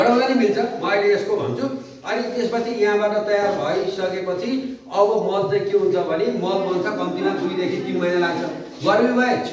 बढाउन नै मिल्छ म अहिले यसको भन्छु अनि त्यसपछि यहाँबाट तयार भइसकेपछि अब मल चाहिँ के हुन्छ भने मल बन्छ कम्तीमा दुईदेखि तिन महिना लाग्छ गर्मी भए